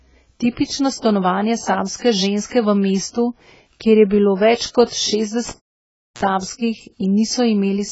Tipično stanovanje samske ženske v mestu, kjer je bilo več kot šestdeset samskih in niso imeli